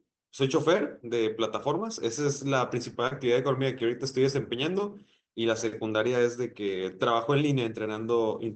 soy chofer de plataformas. Esa es la principal actividad económica que ahorita estoy desempeñando. Y la secundaria es de que trabajo en línea entrenando